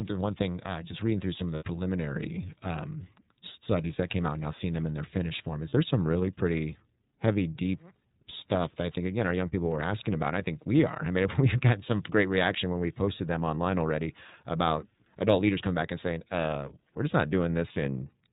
the one thing, uh, just reading through some of the preliminary um, studies that came out, now seeing them in their finished form, is there's some really pretty heavy, deep stuff that I think again our young people were asking about. I think we are. I mean, if we've got some great reaction when we posted them online already about adult leaders coming back and saying, uh, "We're just not doing this in."